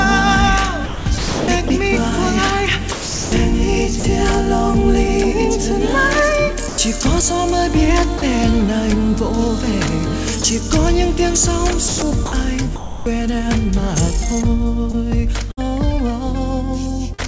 biết bên anh vỗ về chỉ có những tiếng sóng giúp anh quên em mà thôi oh, oh.